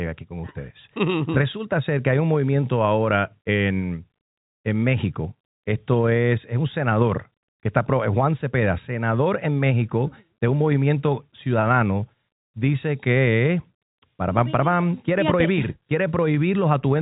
aquí con ustedes. Resulta ser que hay un movimiento ahora en, México. Esto es, un senador que está Juan Cepeda, senador en México de un movimiento ciudadano, dice que para, para, para quiere prohibir, quiere prohibir los atuendos